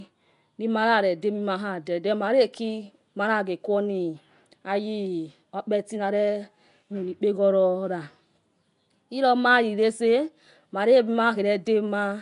nomaredemimayohade, mauakiemaga kuo aya okpeti nomare ku ekpeholor yo. uoma lilase mauki magaro dema